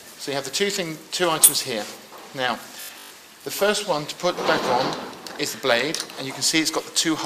So you have the two, thing, two items here. Now, the first one to put back on is the blade, and you can see it's got the two